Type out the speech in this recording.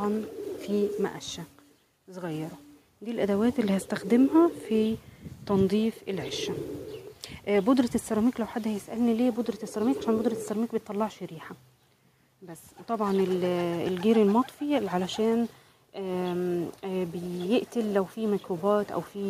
في مقشه صغيره دي الادوات اللي هستخدمها في تنظيف العشه آه، بودرة السيراميك لو حد هيسألني ليه بودرة السيراميك عشان بودرة السيراميك بتطلعش ريحة بس وطبعا الجير المطفي علشان آه، بيقتل لو في ميكروبات او في